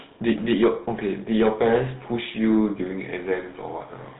did did your okay did your parents push you during exams or what not